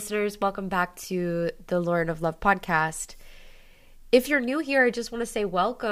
listeners. Welcome back to the Lauren of Love podcast. If you're new here, I just want to say welcome.